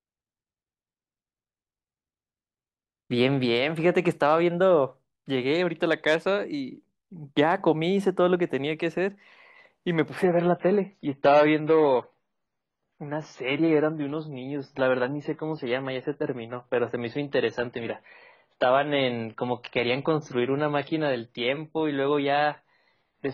Bien, bien. Fíjate que estaba viendo, llegué ahorita a la casa y ya comí, hice todo lo que tenía que hacer y me puse a ver la tele y estaba viendo una serie, eran de unos niños, la verdad ni sé cómo se llama, ya se terminó, pero se me hizo interesante, mira. Estaban en como que querían construir una máquina del tiempo y luego ya